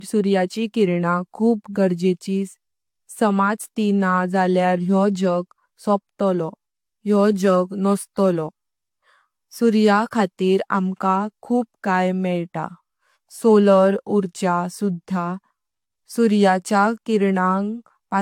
सूर्याची किरणं खूप गरजेची समज तींं न्हा झाल्यार यो जग सोपटलो यो जग नस्तलो, सूर्य खातिर आमका खूप काय मेता सोलर ऊर्जा सुधा सूर्याच्या किरणांग